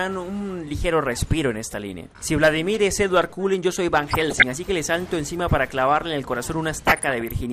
dan un ligero respiro en esta línea. Si Vladimir es Edward Cullen, yo soy Van Helsing, así que le salto encima para clavarle en el corazón una estaca de virginidad